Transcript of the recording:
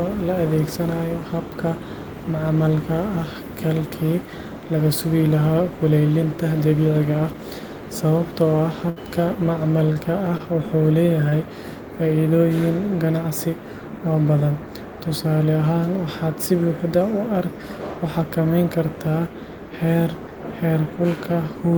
la adeegsanayo habka macmalka ah halkii laga sugi lahaa kulaylinta dabiiciga ah, sababtoo ah habka macmalka ah wuxuu leeyahay faa’iidooyin ganacsi oo badan. Tusaale ahaan, waxaad si buuxda u xakameyn kartaa heerkulka,